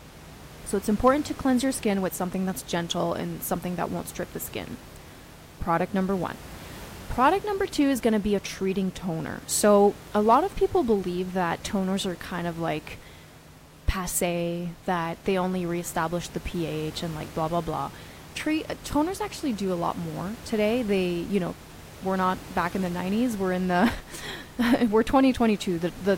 So it's important to cleanse your skin with something that's gentle and something that won't strip the skin. Product number one Product number two is going to be a treating toner. So, a lot of people believe that toners are kind of like passe, that they only reestablish the pH and like blah, blah, blah. Treat, toners actually do a lot more today. They, you know, we're not back in the 90s, we're in the, we're 2022. The, the